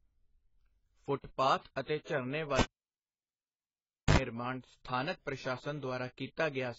footpath ਅਤੇ ਝਰਨੇ ਵੱਲ ਨਿਰਮਾਣ ਸਥਾਨਕ ਪ੍ਰਸ਼ਾਸਨ ਦੁਆਰਾ ਕੀਤਾ ਗਿਆ